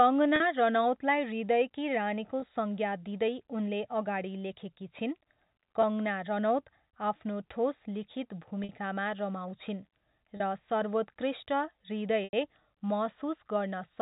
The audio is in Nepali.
कङ्गना रनौतलाई हृदयकी रानीको संज्ञा दिँदै उनले अगाडि लेखेकी छिन्, कङ्गना रनौत आफ्नो ठोस लिखित भूमिकामा रमाउँछिन्, र सर्वोत्कृष्ट, हृदयले महसुस गर्न